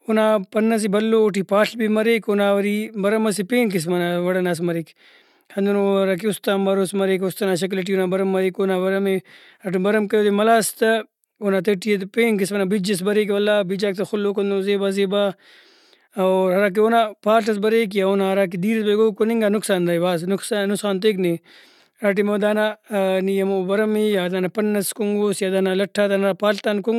اونا پن سے بھلو اوٹی پال بھی مریک اونا وری بھرم اسہ پین قسم ئنا وڑناس مریک ہندنو ہراکہ اُستان باروس مریک اُست نا شکل ٹی اونا بھرم مریک اونا بھرمے ہراٹائم بھرم کرے اودے ملاس تہ اونا تہٹی اسہ پین قسم ئنا بج ئس بریک ولا بجاک خُلوکو ہندن زیبا زیبا اور ہراکہ اونا پال ئس بریک یا اونا ہراکہ دیرس بریک او کُننگا نقصاندہ اے بھاز نقصان نسخان تیک نے ہرا ٹائما دانا نی ہمو بھرم ئے یا دانا پن ئس کُنگس یا دانا لٹ آتان ہرا پال تان